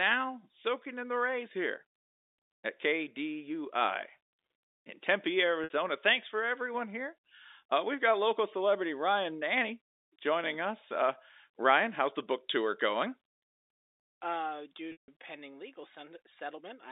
now soaking in the rays here at KDUI in Tempe, Arizona. Thanks for everyone here. Uh, we've got local celebrity Ryan Nanni joining us. Uh, Ryan, how's the book tour going? Uh, due to pending legal settlement,